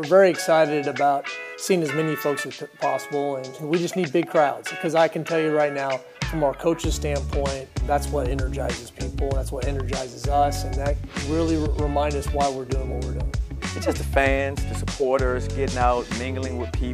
very excited about seeing as many folks as possible, and we just need big crowds because I can tell you right now, from our coaches' standpoint, that's what energizes people, that's what energizes us, and that really reminds us why we're doing what we're doing. It's just the fans, the supporters, getting out, mingling with